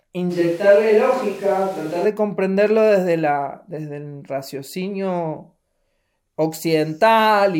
inyectarle lógica, tratar de comprenderlo desde, la, desde el raciocinio occidental